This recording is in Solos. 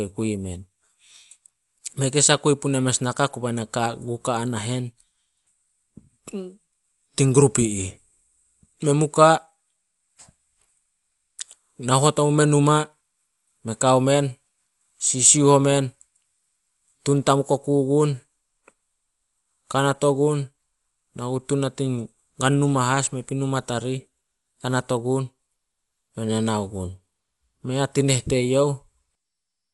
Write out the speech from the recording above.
kei kui men. Mei keis a kui puna mes naka, kobe na ku ka- ka ai nahen tin grup i ih. Men mu ka, hot omu meh numa. Kao men, sisiuh omen, tun tamup oku gun, kanat ogun. Na ku tun a tin gan numa as, mei pui numa tarih. Kanat ogun, be na nau gun. Tin neh teyouh,